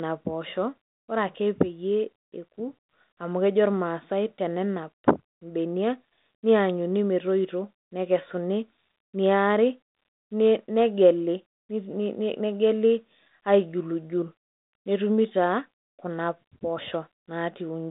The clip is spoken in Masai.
poosho ore peyie epuko, amu kejo ilmaasai tenenap ilbenia, neenyuni metoyito, nekesuni, neari, negeli aijuljul netumi taa kuna poosho naatiu